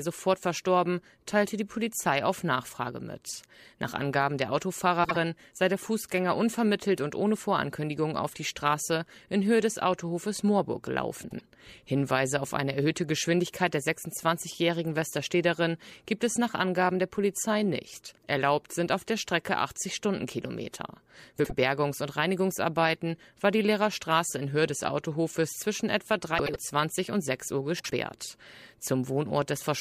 sofort verstorben, teilte die Polizei auf Nachfrage mit. Nach Angaben der Autofahrerin sei der Fußgänger unvermittelt und ohne Vorankündigung auf die Straße in Höhe des Autohofes Moorburg gelaufen. Hinweise auf eine erhöhte Geschwindigkeit der 26-jährigen Westerstederin gibt es nach Angaben der Polizei nicht. Erlaubt sind auf der Strecke 80 Stundenkilometer. Für Bergungs- und Reinigungsarbeiten war die Lehrer Straße in Höhe des Autohofes zwischen etwa 3.20 Uhr und 6 Uhr gesperrt. Zum Wohnort des